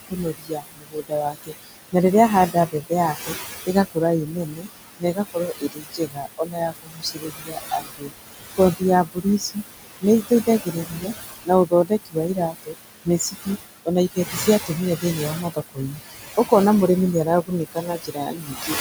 kũnoria mũgũnda wake, na rĩrĩa ahanda mbembe yake ĩgakũra ĩnene, na ĩgakorwo ĩrĩ njega ona ya kũgucĩrĩria andũ, ngothi ya mbũri ici nĩ ĩteithagĩrĩria na ũthondeki wa iratũ, mĩcibi, ona ibeti cia atumia thĩinĩ wa mathoko-inĩ, ũkona mũrĩmi nĩ aragunĩka na njĩra nyingĩ